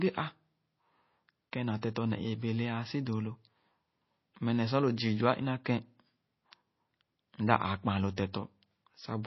nee ã. Kẽn na tetɔ ne ii bẽẽ lè ãã si dõõ lo mme ne sor lo zii zua ina-kèn Mda ãã-kpããn lo tetɔ sah